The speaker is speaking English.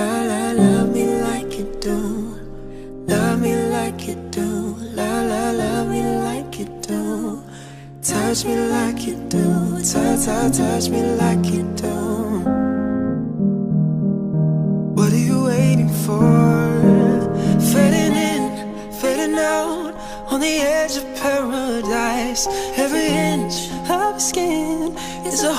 la la. Love me like you do, love me like you do, la la. Love me like you do, touch me like you do, touch touch touch me like you do. Fading in, fading out On the edge of paradise Every inch of skin Is a